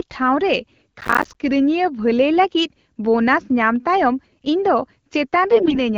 ᱴᱷᱟᱶᱨᱮ ᱠᱷᱟᱥ ᱠᱤᱨᱤᱧᱤᱭᱟᱹ ᱵᱷᱟᱹᱞᱟᱹᱭ ᱞᱟᱹᱜᱤᱫ ᱵᱳᱱᱟᱥ ᱧᱟᱢ ᱛᱟᱭᱚᱢ ᱤᱧᱫᱚ ᱪᱮᱛᱟᱱ ᱨᱮ ᱢᱤᱱᱟᱹᱧᱟ